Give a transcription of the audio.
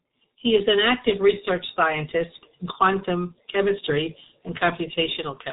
He is an active research scientist in quantum chemistry and computational